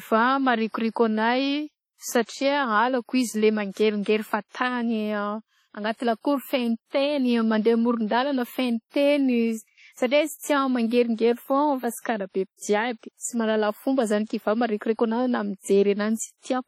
Kivà marikoriko anay satria halako izy le mangeringery fahatany-an anaty lakoro fegno taigny mandeha amoron-dalana fegno taigny satria izy tia mangeringery foagna fa sy karaha biby jiaby sy mahalala fomba zany kivà marikoriko agna na mijery ananjy, sy tiako